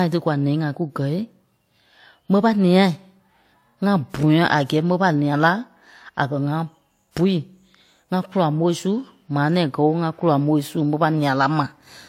tí kwa ǹɛnii-ŋai kù gɛ ɓè pài nia ŋa bɔ̃yɛ a gɛɛ ɓe pa nia la a kɛ ŋa bui. ŋa kula moi su maa nɛ̃ɛ kɛ̀ ŋa kula moi sui mo ɓa nia la ma.